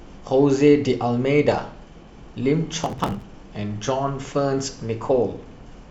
Jose D'Almeida Lim Chong Pang and John Fearns Nicoll